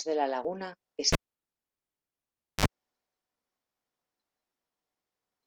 de la laguna están